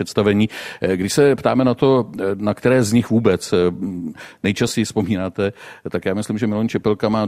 představení. Eh, když se ptáme na to, eh, na které z nich vůbec eh, nejčastěji vzpomínáte, tak já myslím, že Milan Čepelka má